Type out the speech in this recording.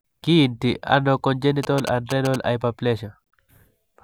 Kiinti ano congenital adrenal hyperplasia?